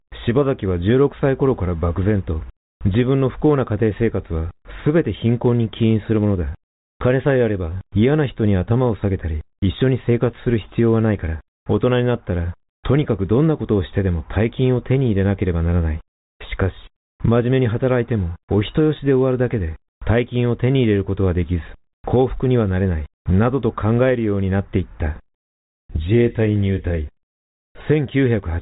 柴崎は16歳頃から漠然と、自分の不幸な家庭生活は全て貧困に起因するものだ。金さえあれば嫌な人に頭を下げたり、一緒に生活する必要はないから、大人になったらとにかくどんなことをしてでも大金を手に入れなければならない。しかし、真面目に働いても、お人よしで終わるだけで、大金を手に入れることはできず、幸福にはなれない、などと考えるようになっていった。自衛隊入隊。1987